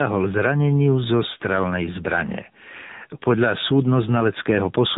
podľahol zraneniu zo strelnej zbrane. Podľa súdnoznaleckého posudku